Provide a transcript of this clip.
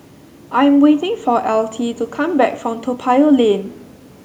I am waiting for Altie to come back from Toa Payoh Lane